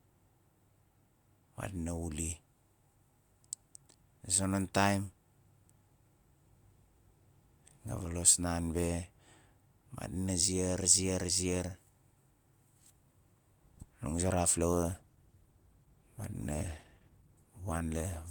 ma dina wuli a zonon taim ga na volos nan be ma dira ziar, ziar ziar languazaraf lawa ma dina wan la